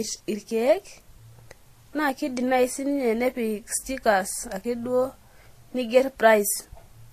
irkeek naa kidim naaji ninye nepik stickers neiger